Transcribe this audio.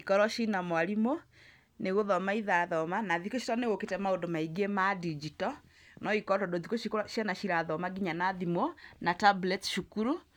ikorwo cina mwarimũ, nĩgũthoma irathoma. Na thikũ ici nĩgũkĩte maũndũ maingĩ ma ndinjito, tondũ thikũ ici ciana cirathoma nginya na thimũ na tambureti cukuru,